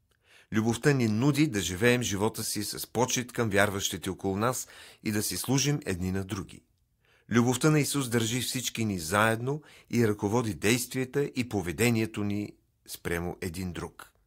Любовта ни нуди да живеем живота си с почет към вярващите около нас и да си служим едни на други. Любовта на Исус държи всички ни заедно и ръководи действията и поведението ни спрямо един друг.